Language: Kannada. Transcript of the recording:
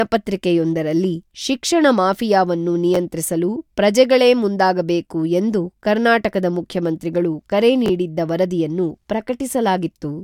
ದಿನಪತ್ರಿಕೆಯೊಂದರಲ್ಲಿ ಶಿಕ್ಷಣ ಮಾಫಿಯಾವನ್ನು ನಿಯಂತ್ರಿಸಲು ಪ್ರಜೆಗಳೇ ಮುಂದಾಗಬೇಕು ಎಂದು ಕರ್ನಾಟಕದ ಮುಖ್ಯಮಂತ್ರಿಗಳು ಕರೆ ನೀಡಿದ್ದ ವರದಿಯನ್ನು ಪ್ರಕಟಿಸಲಾಗಿತ್ತು.